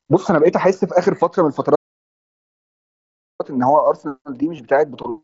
بص انا بقيت احس في اخر فتره من الفترات ان هو ارسنال دي مش بتاعه بطولات